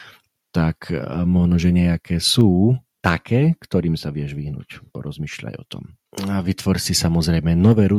tak e, možno, že nejaké sú, také, ktorým sa vieš vyhnúť. Porozmýšľaj o tom. A vytvor si samozrejme nové